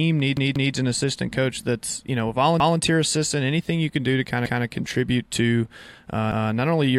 team needs an assistant coach that's you know a volunteer assistant anything you can do to kind of contribute to uh, not only your